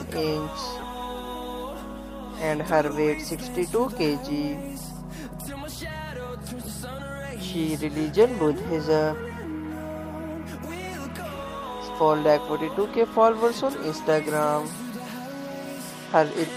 inch and her weight 62 kg. She religion Buddhism. 4 42k followers on Instagram. Her